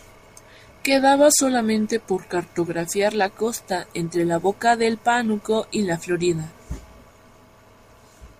Quedaba solamente por cartografiar la costa entre la boca del Pánuco y la Florida.